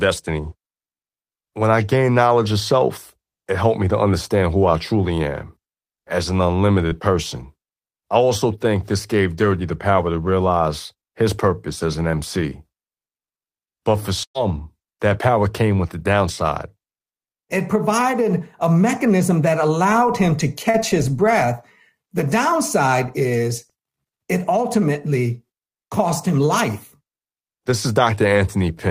destiny. When I gained knowledge of self, it helped me to understand who I truly am as an unlimited person. I also think this gave Dirty the power to realize his purpose as an MC. But for some, that power came with the downside. It provided a mechanism that allowed him to catch his breath. The downside is it ultimately cost him life. This is Dr. Anthony